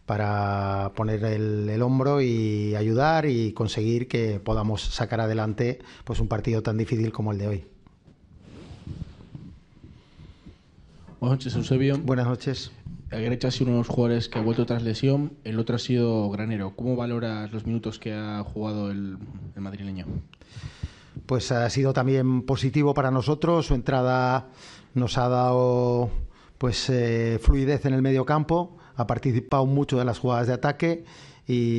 para poner el, el, hombro y ayudar y conseguir que podamos sacar adelante pues un partido tan difícil como el de hoy. Buenas noches, Eusebio. Buenas noches. La derecha ha sido uno de los jugadores que ha vuelto tras lesión, el otro ha sido Granero. ¿Cómo valoras los minutos que ha jugado el, el madrileño? Pues ha sido también positivo para nosotros. Su entrada nos ha dado pues eh, fluidez en el medio campo, ha participado mucho de las jugadas de ataque